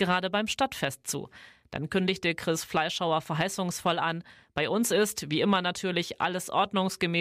gerade beim Stadtfest zu. Dann kündigte Chris Fleischhauer verheißungsvoll an, bei uns ist, wie immer natürlich, alles ordnungsgemäß